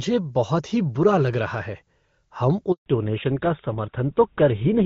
बहुत ही बुरा लग रहा है! हम उस डोनेशन का समर्थन तो कर ही नहीं